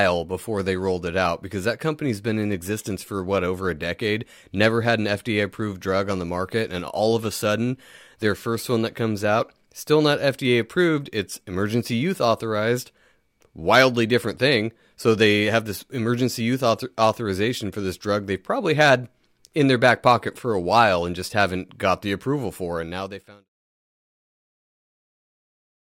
before they rolled it out because that company's been in existence for what over a decade, never had an FDA approved drug on the market and all of a sudden their first one that comes out still not FDA approved, it's emergency youth authorized, wildly different thing. So they have this emergency youth author- authorization for this drug they've probably had in their back pocket for a while and just haven't got the approval for and now they found a little a little loophole to get it in there.